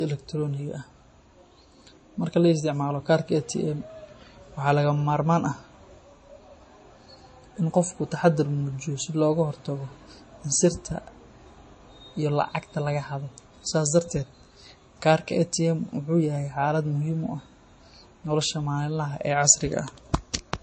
elektaroonig ah. Marka la isticmaalo karka ATM, waxaa lagama maarmaan ah in qofku taxaddar muujiyo si looga hortago in sirta iyo lacagta laga xado. Sidaas darteed, karka ATM wuxuu yahay aalad muhiim u ah nolosha maalinlaha ah ee casriga ah.